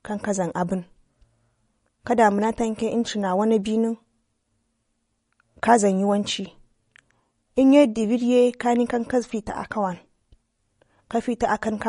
kan dlam aɓun ka duma tamke inci na wana be nen kadlam yuwanci inye divɘd ye kani kanka fiti aka kan ka